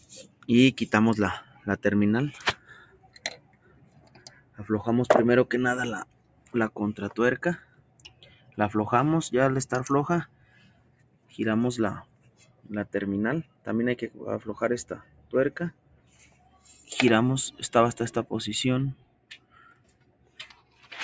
y quitamos la, la terminal aflojamos primero que nada la, la contratuerca la aflojamos ya al estar floja giramos la, la terminal también hay que aflojar esta tuerca giramos estaba hasta esta posición